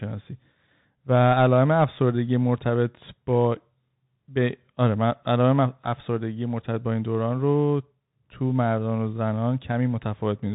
روانشناسی و علائم افسردگی مرتبط با آره علائم افسردگی مرتبط با این دوران رو تو مردان و زنان کمی متفاوت